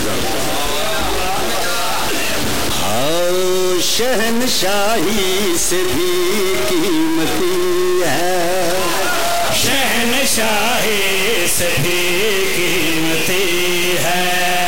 लगा हाओ शहन शाही से भी कीमती है शहन शाही से भी कीमती है